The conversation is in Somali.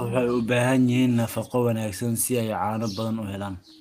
waxay u baahan yihiin nafaqo wanaagsan si ay caano badan u helaan.